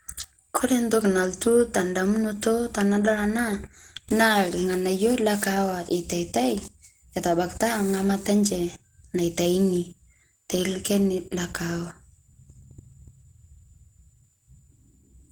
kore ntoki naltu te ndamunoto tanadol anaa naa lghanayo le kahawa eitaitai etabakita ngamata enshe naitaini te lkeni lekaawa